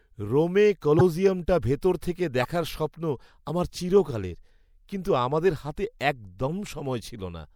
রোমে কলোসিয়ামটা ভিতর থেকে দেখার স্বপ্ন আমার চিরকালের, কিন্তু আমাদের হাতে একদম সময় ছিল না।